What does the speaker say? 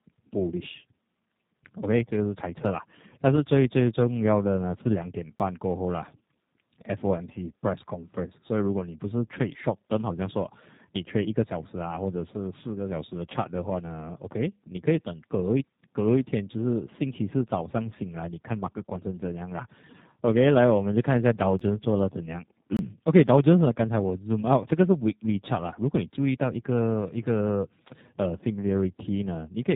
bullish。OK，这个是猜测啦。但是最最重要的呢，是两点半过后啦，FOMC press conference。所以如果你不是 trade short term，好像说你 trade 一个小时啊，或者是四个小时的 chart 的话呢，OK，你可以等隔。隔一天就是星期四早上醒来，你看马克管成怎样啦 o k 来我们就看一下道琼斯做了怎样。OK，道琼呢？刚才我 Zoom out，这个是 Weekly Chart 啦。如果你注意到一个一个呃 Similarity 呢，你可以